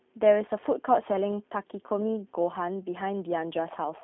there is a food court selling Takikomi Gohan behind Diandra's house